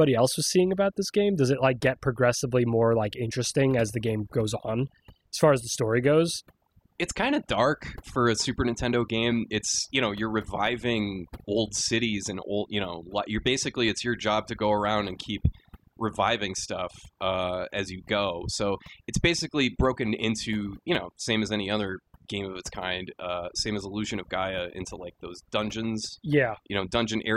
else was seeing about this game? Does it like get progressively more like interesting as the game goes on, as far as the story goes? it's kind of dark for a Super Nintendo game. It's you know you're reviving old cities and old you know you're basically it's your job to go around and keep reviving stuff uh, as you go. So it's basically broken into you know same as any other game of its kind, uh, same as Illusion of Gaia into like those dungeons. Yeah, you know dungeon